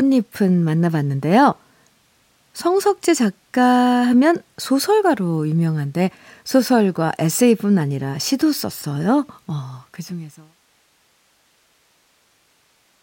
꽃잎은 만나봤는데요. 성석재 작가 하면 소설가로 유명한데 소설과 에세이뿐 아니라 시도 썼어요. 어, 그 중에서 어지럴싸 꽃잎은